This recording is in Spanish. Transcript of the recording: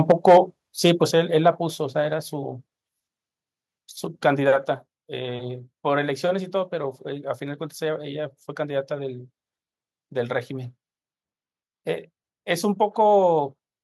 un poco, sí, pues él, él la puso, o sea, era su, su candidata eh, por elecciones y todo, pero eh, a final de cuentas ella, ella fue candidata del, del régimen. Eh, es un poco